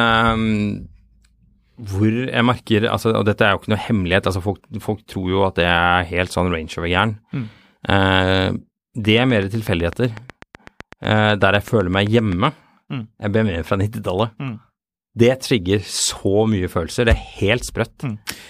um, hvor jeg merker altså, Og dette er jo ikke noe hemmelighet. altså Folk, folk tror jo at det er helt sånn Range Rover-gæren. Mm. Uh, det er mer tilfeldigheter. Uh, der jeg føler meg hjemme. Mm. Jeg ber mer fra 90-tallet. Mm. Det trigger så mye følelser. Det er helt sprøtt. Mm.